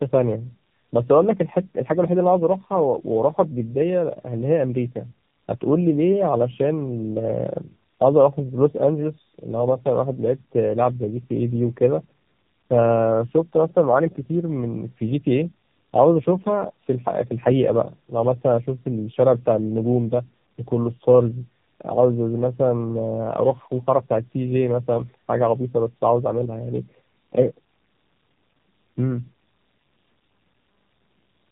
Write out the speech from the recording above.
ثانية بس أقول لك الحت... الحاجة الوحيدة اللي أنا عاوز أروحها و- وأروحها بجدية اللي هي أمريكا هتقول لي ليه علشان ال... عاوز أروح لوس أنجلوس اللي هو مثلا واحد لعبت لعب زي جي تي إي في وكده فشفت مثلا معالم كتير من في جي تي ايه عاوز اشوفها في الح... في الحقيقه بقى لو مثلا اشوف الشارع بتاع النجوم ده اللي كله ستارز عاوز مثلا آه، اروح الحاره بتاعت سي جي مثلا حاجه عبيطه بس عاوز اعملها يعني امم